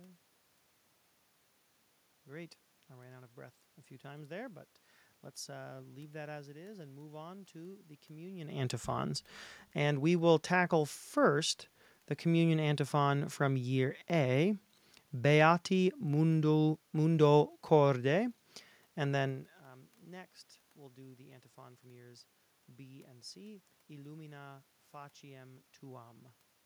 few times there, but let's uh, leave that as it is and move on to the communion antiphons. And we will tackle first the communion antiphon from year A, Beati Mundo, Mundo Corde. And then um, next, we'll do the antiphon from years B and C, Illumina Faciem Tuam.